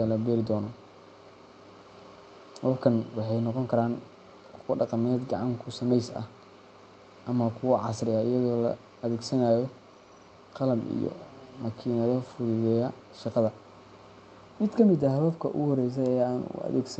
la beeri doono. Hababkan waxay noqon karaan kuwo dhaqameed gacan ku sameys ah ama kuwo casri ah iyadoo la adeegsanayo qalab iyo makiinado fududeeya shaqada. Mid ka mid ah hababka ugu horreeya ee aan u adeegsado